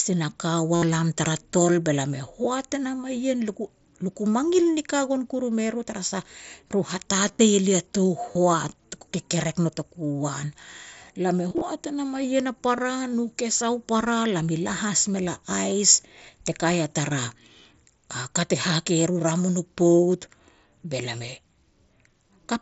ti na ka ua lam tara tol be lam e hoat e nam a ien, luku-luku mangil ni ka gon kuru mei e ru tasah e ru hatatei e lia tou hoat tuku kekerek notoku u an. Lam e hoat e nam a ien a para, nu kesa u para, lam i la has mel a ais te ka ia tara a ka te ha kei e ru ramun u pout, be lam e kat